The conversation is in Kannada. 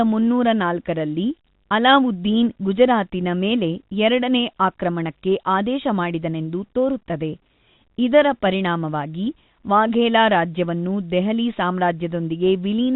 ರಲ್ಲಿ, ಅಲಾವುದ್ದೀನ್ ಗುಜರಾತಿನ ಮೇಲೆ ಎರಡನೇ ಆಕ್ರಮಣಕ್ಕೆ ಆದೇಶ ಮಾಡಿದನೆಂದು ತೋರುತ್ತದೆ, ಇದರ ಪರಿಣಾಮವಾಗಿ ವಾಘೇಲಾ ರಾಜ್ಯವನ್ನು ದೆಹಲಿ ಸಾಮ್ರಾಜ್ಯದೊಂದಿಗೆ